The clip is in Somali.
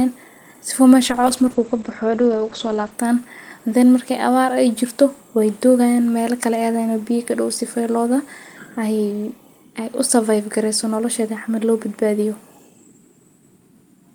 si meesha caws uga baxo, kadibna ugu soo laabtaan. Markay abaar jirto, way joogaan meel biyo ku dhow yihiin si loo badbaadiyo nolosha lo’da.